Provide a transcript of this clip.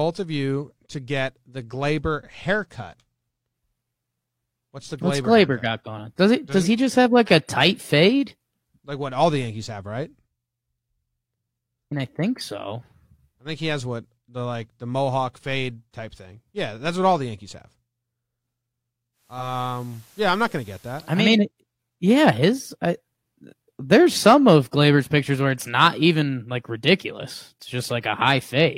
both of you to get the Gleyber haircut? What's the Gleyber? What's Gleyber got going on? Does he does, does he, he just have like a tight fade? Like what all the Yankees have, right? And I think so. I think he has what the like the mohawk fade type thing. Yeah, that's what all the Yankees have. Um, yeah, I'm not gonna get that. I mean, yeah, his I, there's some of Gleyber's pictures where it's not even like ridiculous. It's just like a high fade.